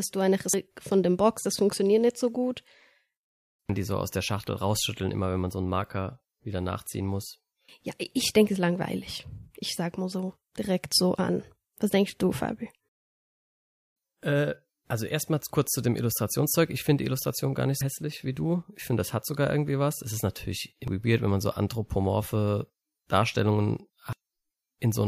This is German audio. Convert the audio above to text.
dass du eine kriegst von dem Box, das funktioniert nicht so gut. die so aus der Schachtel rausschütteln, immer wenn man so einen Marker wieder nachziehen muss. Ja, ich denke, es ist langweilig. Ich sag mal so direkt so an. Was denkst du, Fabi? Äh, also erstmal kurz zu dem Illustrationszeug. Ich finde die Illustration gar nicht hässlich wie du. Ich finde, das hat sogar irgendwie was. Es ist natürlich immer irgendwie weird, wenn man so anthropomorphe Darstellungen hat in so